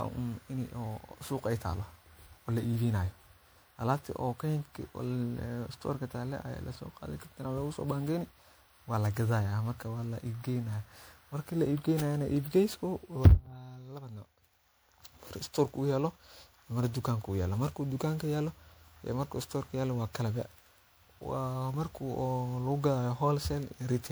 u maleyn in ee suqa talo waa la ib geynayo mesha ee talo waa istorka marki tukanka lagu gadhayo iyo marki storka lagu gadhayo waa kala ib